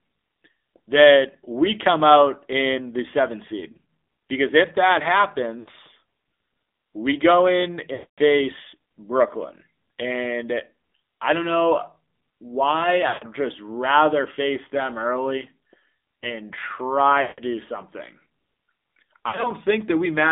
that we come out in the seventh seed. Because if that happens, we go in face Brooklyn. And I don't know why I'd just rather face them early and try do something. I don't think that we match